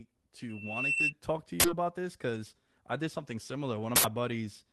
to wanting to talk to you about this because I did something similar. One of my buddies